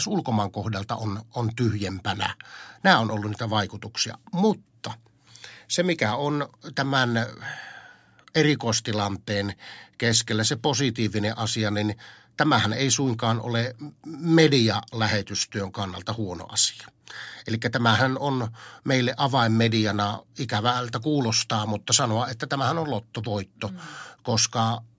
ulkomaan kohdalta on, on tyhjempänä. Nämä on ollut niitä vaikutuksia. Mutta se, mikä on tämän erikoistilanteen keskellä se positiivinen asia, niin – Tämähän ei suinkaan ole medialähetystyön kannalta huono asia. Eli tämähän on meille avainmediana ikävältä kuulostaa, mutta sanoa, että tämähän on lottovoitto, mm. koska